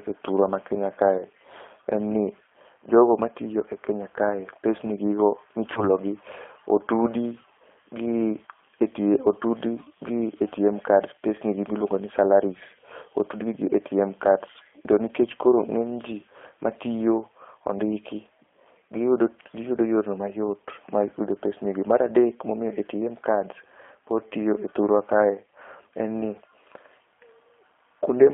e thurwa ma Kenya kae. En ni jogo matiyo e Kenya kae pesni gigo michulogi otud gi ATM kads pesni gi miluongo ni salaries. Otud gi ATM kads. To nikech koro ng'eny ji matiyo ondiki giyudo yorno mayot mar yudo pesni gi. Mar adek momiyo ATM kads pod tiyo e thurwa kae en ni kuonde